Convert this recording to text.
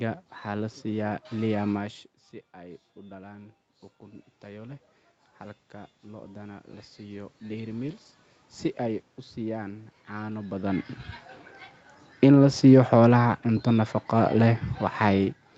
waxaa la siiyaa layer mash si ay u dhalaan ukun tayo leh halka lo'dana la siiyo dairy meal si ay u siiyaan caano badan. In la siiyo xoolaha cunto nafaqo leh waxay